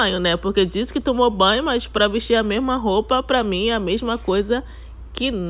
banho, né? Porque disse que tomou banho, mas para vestir a mesma roupa, para mim é a mesma coisa que